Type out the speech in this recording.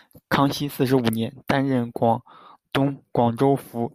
康熙四十五年，担任广东广州府